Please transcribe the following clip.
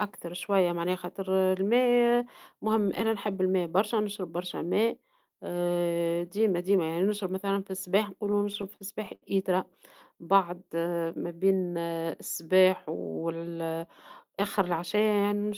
،أكثر شوية معناها خاطر الماء مهم أنا نحب الماء برشا ، نشرب برشا ماء ، ديما ديما نشرب مثلا في الصباح ونشرب في الصباح لتر واحد ، بعد مابين الصباح وأخر العشا نشرب